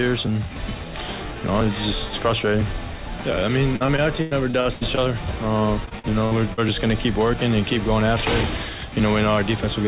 years, and, you know, it's just frustrating. Yeah, I mean, I mean, our team never doubts each other. Uh, you know, we're, we're just going to keep working and keep going after it. You know, we know our defense will get some